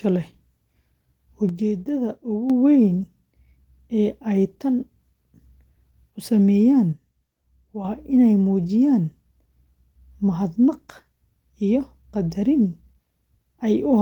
leh. Ujeedada ugu weyn ee ay tan u sameeyaan waa inay muujiyaan mahadnaq iyo qadarin ay u